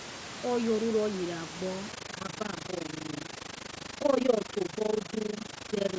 oyalulo yela agbor ababume oya otso obo. udu. reluemo.